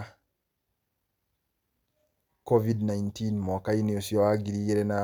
Covid 19 mwaka-inĩ ũcio wa ngiri igĩrĩ na